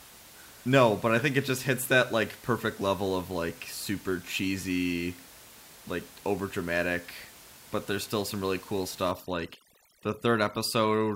No, but I think it just hits that like perfect level of like super cheesy, like over dramatic, but there's still some really cool stuff. Like the third episode